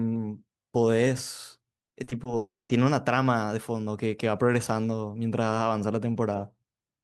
em, podés, eh, tipo, tiene una trama de fondo que, que va progresando mientras avanza la temporada.